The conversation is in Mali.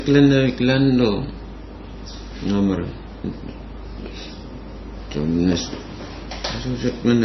avik klan dok mamar mas. Angabas kusek klan